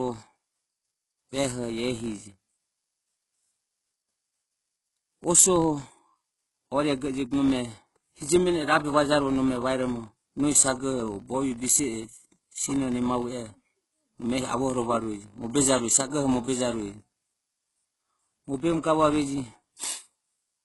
behoho ia ehije. Osoho ori ege jigo nome hijiomene rabe vajarue nome vaeromo nosi sagoho o bovi bise e sinore nemavue oho ehi avohorovarueje muebejarueje sagohe muebejarueje mueberomo gavarueje